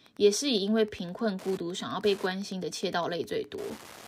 也是以因为贫困、孤独，想要被关心的窃盗类最多，